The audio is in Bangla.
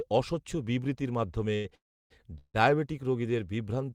অস্বচ্ছ বিবৃ্তির মাধ্যমে, ডায়াবিটিক রোগীদের, বিভ্রান্ত